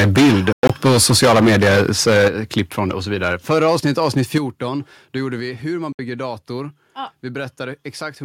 med bild och på sociala mediers eh, klipp från det och så vidare. Förra avsnittet, avsnitt 14, då gjorde vi hur man bygger dator. Ah. Vi berättade exakt hur